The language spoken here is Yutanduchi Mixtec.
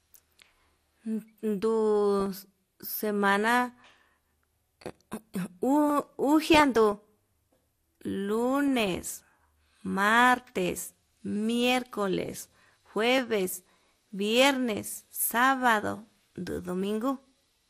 Nduu semana ha- a a uxian nduu, lunes, martes, miercoles, jueves, viernes, sabado, domingo.